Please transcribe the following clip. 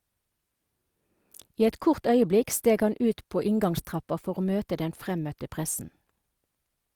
I et kort øyeblikk steg han ut på inngangstrappa for å møte den fremmøtte pressen.